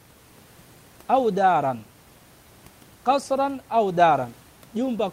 au daran kasran au daran nyumba